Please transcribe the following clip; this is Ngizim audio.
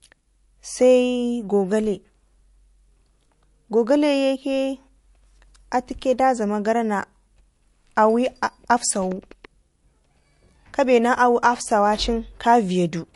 sai gogale gogale ye ke atuke da dlam a gara na awe absawu kabe na awe kabena awe absawacin ka viyyadu